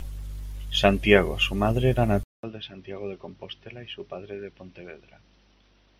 Santiago Su madre era natural de Santiago de Compostela y su padre de Pontevedra.